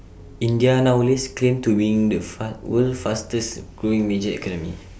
India now lays claim to being the fat world's fastest growing major economy